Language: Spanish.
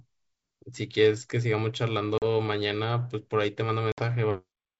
si quieres que sigamos charlando mañana, pues por ahí te mando mensaje, va-